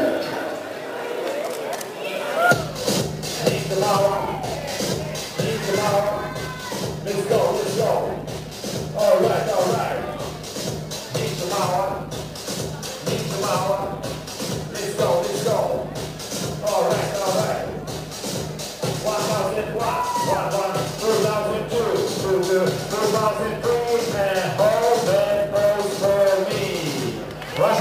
power. Need your power. Let's go, let's go. Alright, alright. One thousand one, one one, two thousand two, two two, two thousand three, and hold that pose for me. Ваша